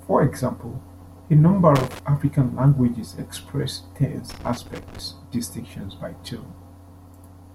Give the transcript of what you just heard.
For example, a number of African languages express tenseaspect distinctions by tone.